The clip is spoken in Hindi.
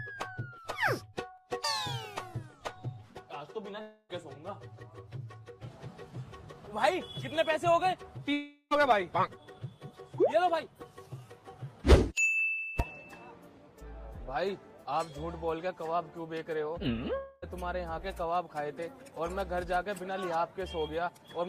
आज तो बिना के सोऊंगा भाई कितने पैसे हो गए तीस हो गए भाई ये लो भाई भाई आप झूठ बोल के कबाब क्यों बेच रहे हो हम्म। तुम्हारे यहाँ के कबाब खाए थे और मैं घर जाके बिना लिहाफ के सो गया और